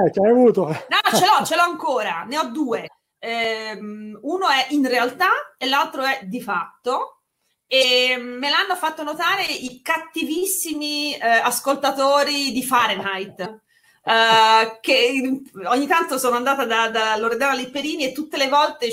eh, ce l'hai avuto. No, ce l'ho, ce l'ho ancora, ne ho due. Ehm, uno è in realtà e l'altro è di fatto e me l'hanno fatto notare i cattivissimi eh, ascoltatori di Fahrenheit. Uh, che ogni tanto sono andata da, da Loredana Lipperini e tutte le volte